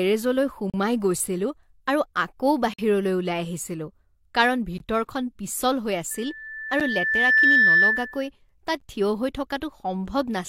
গেৰেজলৈ সোমাই গৈছিলোঁ আৰু আকৌ বাহিৰলৈ ওলাই আহিছিলোঁ কাৰণ ভিতৰখন পিছল হৈ আছিল আৰু লেতেৰাখিনি নলগাকৈ তাত থিয় হৈ থকাটো সম্ভৱ